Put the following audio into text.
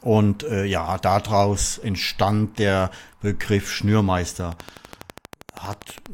Und äh, ja, daraus entstand der Begriff Schnürmeister. Hat,